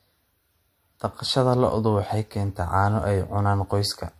Dhaqashada lo'du waxay keentaa caano ay cunaan qoyska.